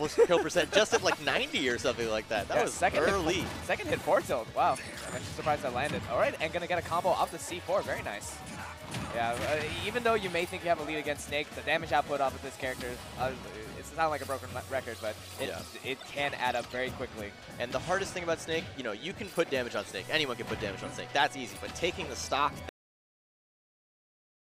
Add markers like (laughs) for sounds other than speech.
kill, percent, just at like 90 or something like that. That yeah, was second early. Hit, (laughs) second hit four tilt. Wow. I'm surprised I landed. All right, and going to get a combo off the C4. Very nice. Yeah, uh, even though you may think you have a lead against Snake, the damage output off of this character, uh, it's not like a broken record, but it, yeah. it can add up very quickly. And the hardest thing about Snake, you know, you can put damage on Snake. Anyone can put damage on Snake. That's easy. But taking the stock,